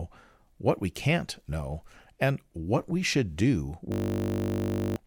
what we can't know, and what we should do with